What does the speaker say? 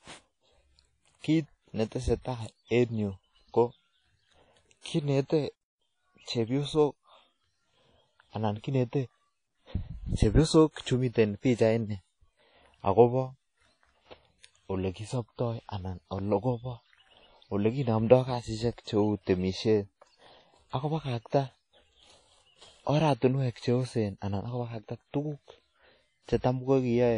Kit netesetai en yu ko kinete chepyosok olekinomdoi kasishek chebo temisiet akobakakta oratunwek cheosen cheu